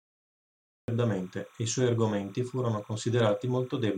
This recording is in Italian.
freddamente e i suoi argomenti furono considerati molto